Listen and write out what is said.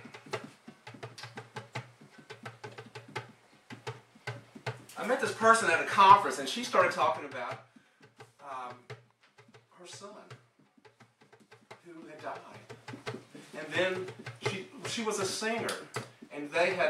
I met this person at a conference, and she started talking about um, her son who had died. And then she, she was a singer, and they had